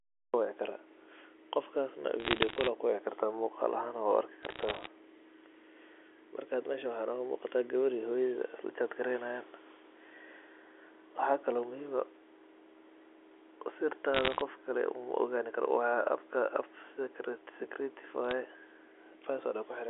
waaci karaa qofkaas na video call aya kawici kartaa muqaal ahan waa u arki kartaa. Marka meesha waxa nooga muqda gawar iyo hooyadheda isla chat garenayan. Waxa kalo muhiim eeh sirta qofka kale mo oqani karoo app ka secretive waye password aya kuxirani